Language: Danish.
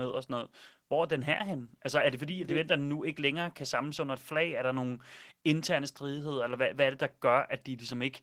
og sådan noget. Hvor er den her hen? Altså er det fordi, at det, der nu ikke længere kan samles under et flag? Er der nogle interne stridigheder, eller hvad, hvad er det, der gør, at de ligesom ikke